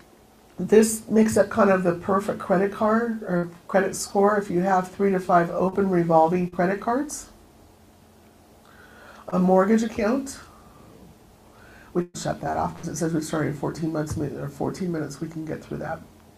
This makes up kind of the perfect credit card or credit score if you have three to five open revolving credit cards, a mortgage account. We can shut that off because it says we started in 14 months or 14 minutes. We can get through that.